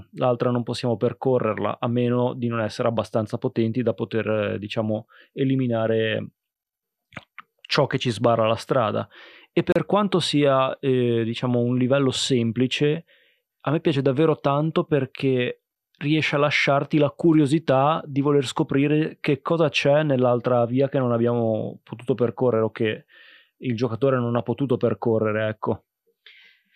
l'altra non possiamo percorrerla a meno di non essere abbastanza potenti da poter, diciamo, eliminare ciò che ci sbarra la strada e per quanto sia eh, diciamo un livello semplice, a me piace davvero tanto perché riesce a lasciarti la curiosità di voler scoprire che cosa c'è nell'altra via che non abbiamo potuto percorrere o che il giocatore non ha potuto percorrere, ecco.